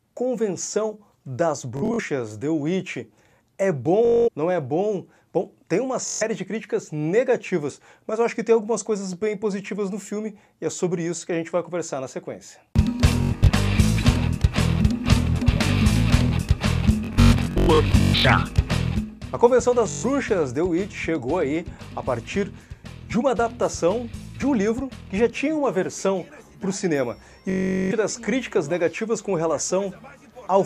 Convenção das Bruxas, The Witch. É bom? Não é bom? Bom, tem uma série de críticas negativas, mas eu acho que tem algumas coisas bem positivas no filme e é sobre isso que a gente vai conversar na sequência. Cor Já. A Convenção das Bruxas, The Witch, chegou aí a partir de uma adaptação de um livro que já tinha uma versão para o cinema. E das críticas negativas com relação ao